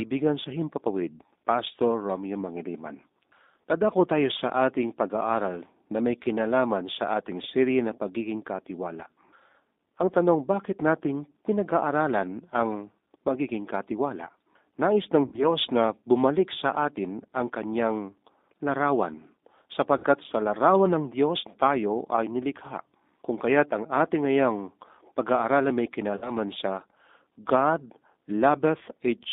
kaibigan sa Himpapawid, Pastor Romeo Mangiliman Dadako tayo sa ating pag-aaral na may kinalaman sa ating serye na pagiging katiwala. Ang tanong bakit nating pinag-aaralan ang magiging katiwala? Nais ng Diyos na bumalik sa atin ang kanyang larawan, sapagkat sa larawan ng Diyos tayo ay nilikha. Kung kaya't ang ating ngayong pag-aaralan may kinalaman sa God loveth a